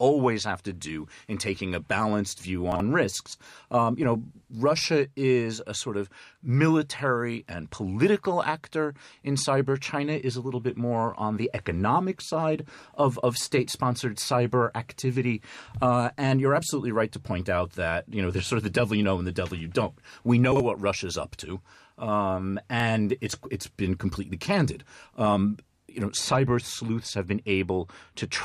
always have to do in taking a balanced view on risks, um, you know, Russia is a sort of military and political actor in cyber. China is a little bit more on the economic side of, of state sponsored cyber activity. Uh, and you're absolutely right to point out that, you know, there's sort of the devil you know and the devil you don't. We know what Russia's up to um, and it's it's been completely candid. Um, you know, cyber sleuths have been able to